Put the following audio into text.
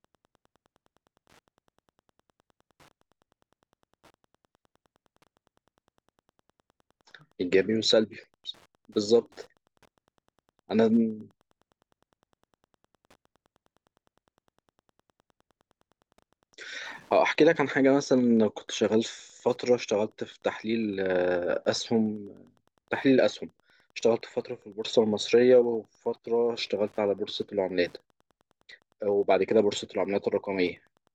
وسلبي بالظبط أنا اه، أحكي لك عن حاجة مثلا كنت شغال في فترة اشتغلت في تحليل آه، أسهم تحليل أسهم اشتغلت فترة في البورصة المصرية وفترة اشتغلت على بورصة العملات وبعد كده بورصة العملات الرقمية